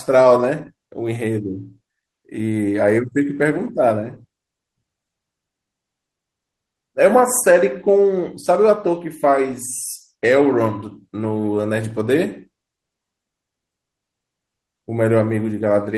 astral, né? O enredo. E aí eu tenho que perguntar, né? É uma série com. Sabe o ator que faz Elrond no Anéis de Poder? O melhor amigo de